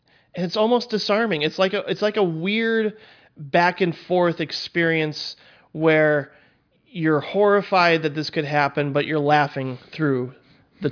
it's almost disarming. It's like a it's like a weird back and forth experience where you're horrified that this could happen, but you're laughing through the